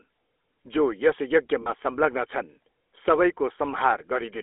जो यस यज्ञमा संलग्न छन्, सबैको संहार गरिदिनू।